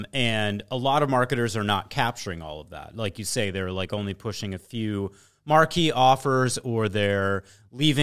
and a lot of marketers are not capturing all of that like you say they're like only pushing a few marquee offers or they're leaving